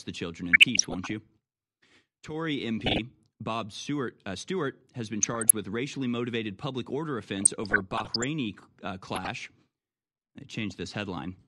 the children in peace, won't you? Tory MP Bob Stewart, uh, Stewart, has been charged with racially motivated public order offense over Bahraini uh, clash. I changed this headline.